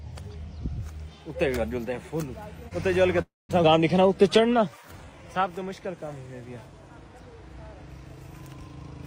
فل جل کے نظام چڑھنا سب مشکل کام ہے